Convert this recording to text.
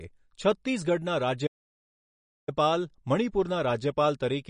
છત્તીસગઢના રાજ્યપાલ, મણિપુરના રાજ્યપાલ તરીકે